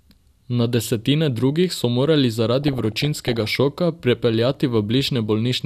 Na desetine drugih so morali zaradi vročinskega šoka prepeljati v bližnje bolnišnice.